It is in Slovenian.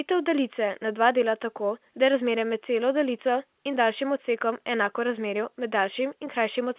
Delitev daljice na dva dela tako, da je razmerje med celo daljico in daljšim odsekom enako razmerju med daljšim in krajšim